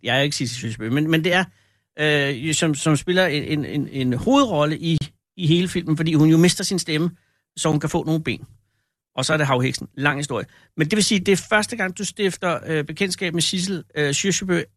jeg er ikke Sissel Søsbø, men, men det er, øh, som, som spiller en, en, en hovedrolle i, i hele filmen, fordi hun jo mister sin stemme, så hun kan få nogle ben. Og så er det havheksen. Lang historie. Men det vil sige, det er første gang, du stifter øh, bekendtskab med Sissel øh, Sjøsjøbø,